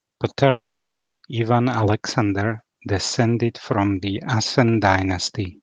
Paternally, Ivan Alexander descended from the Asen dynasty.